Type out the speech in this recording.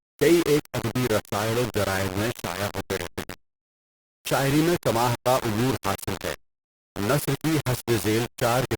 کئی ایک ادبی رسائل و جرائد میں شائع ہوتے رہتے ہیں۔ شاعری میں کما حقہ عبور حاصل ہے۔ نثر کی حسبِ ذیل چار